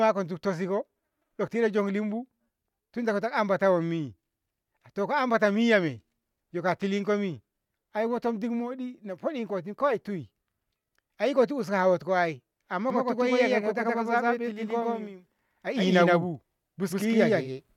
ko jiktosi ko ek tilo joklimbu tinda ko taɗa anbata wammi to ko ambata miya mi? yoka tilinkomi ai wotonkin moɗi en hoɗiko kawai tui a ikoti uska hawotko ai amma ko tikoyiya kaba kazabi bo tilitkomi a ianbu biski yiyake.